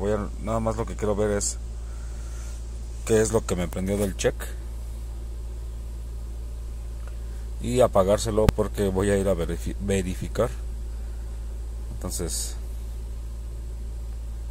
Voy nada más lo que quiero ver es qué es lo que me prendió del check y apagárselo porque voy a ir a verificar. Entonces,